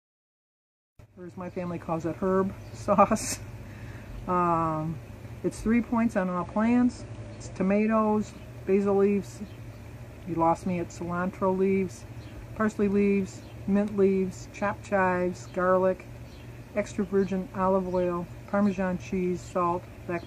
or as my family calls it, herb sauce. Um, it's three points on all plants. It's tomatoes, basil leaves, you lost me at cilantro leaves, parsley leaves, mint leaves, chopped chives, garlic, extra virgin olive oil, Parmesan cheese, salt, black